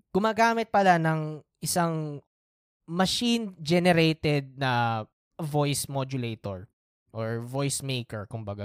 gumagamit pala ng isang machine-generated na voice modulator or voice maker, kumbaga